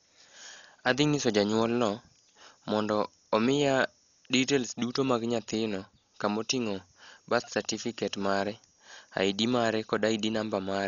Adhi nyiso janyuolno mondo omiya details duto mag nyathino kamoting'o birth certificate mare, ID mare kod ID namba mare,